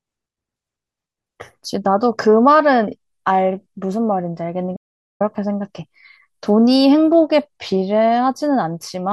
나도 그 말은 알, 무슨 말인지 알겠는 게 그렇게 생각해. 돈이 행복에 비례하지는 않지만